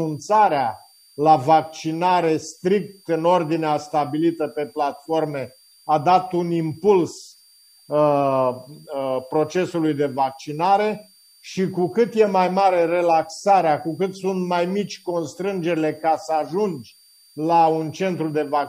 renunțarea la vaccinare strict în ordinea stabilită pe platforme a dat un impuls uh, uh, procesului de vaccinare și cu cât e mai mare relaxarea, cu cât sunt mai mici constrângerile ca să ajungi la un centru de